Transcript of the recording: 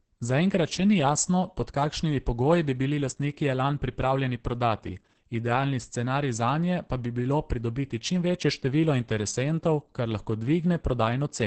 Zaenkrat še ni jasno, pod kakšnimi pogoji bi bili lastniki Elan pripravljeni prodati, idealni scenarij zanje pa bi bilo pridobiti čim večje število interesentov, kar lahko dvigne prodajno